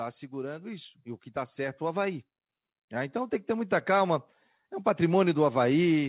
segurando isso. E o que está certo, o Havaí. Ah, então tem que ter muita calma. É um patrimônio do Havaí.